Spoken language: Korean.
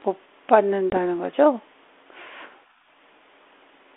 못 받는다는 거죠?